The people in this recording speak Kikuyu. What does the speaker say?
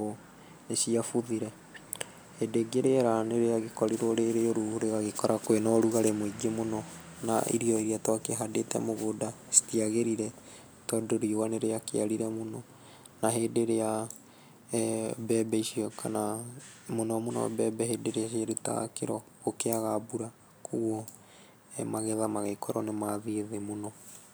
nĩ ciabuthire. Hĩndĩ ĩngĩ rĩera nĩ rĩagĩkorirwo rĩrĩũru rĩgagĩkora kwĩna ũrugarĩ mũingĩ mũno, na irio iria twakĩhandĩte mũgũnda citiagĩrire, tondũ ruũwa nĩ rĩakĩarire mũno, na hĩndĩ ĩrĩa, mbembe icio kana, mũno mũno cikĩruta kĩro, gũkĩaga mbura, koguo magetha magĩkorwo nĩ mathiĩ thĩ mũno.